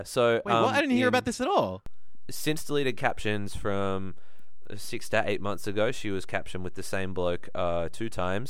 So Wait, um, what? I um, didn't hear in- about this at all. Since deleted captions from six to eight months ago, she was captioned with the same bloke uh, two times,